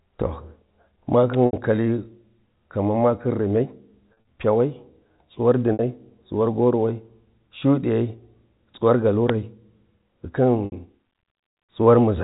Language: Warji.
To ma khin kali kaman ma khin rimya p’awai, tsuwar dinai, tsuwar goruwa, shudiyai, tsuwar galurai ghi khin tsuwar muzai.